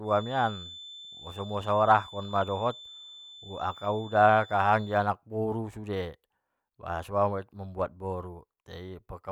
tu hamian di musyawarahkon ma sude akka dohot uda anak boru kahanggi sude, so au mambuat boru tai